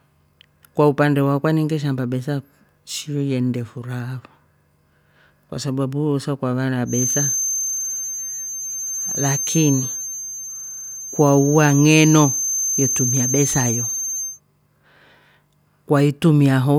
kwa upande wakwa ini ngeshaamba besa shiyo yennde furaha fo, kwa sababu we wosa ukawa na besa lakini kwauwa ng'eno itumia besa yo. kwaitumia